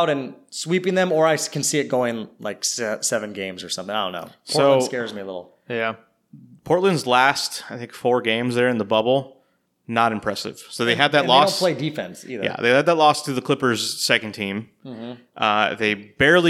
and sweeping them, or I can see it going like seven games or something. I don't know. Portland so, scares me a little. Yeah. Portland's last, I think, four games there in the bubble not impressive. So they had that and loss. They don't play defense either. Yeah, they had that loss to the Clippers' second team. Mm-hmm. Uh, they barely